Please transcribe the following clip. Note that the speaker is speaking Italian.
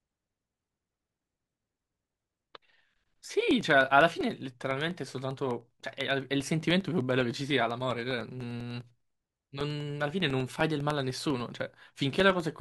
Sì, cioè, alla fine letteralmente è soltanto... Cioè, è, è il sentimento più bello che ci sia, l'amore. cioè, mm. Non- alla fine non fai del male a nessuno, cioè, finché la cosa è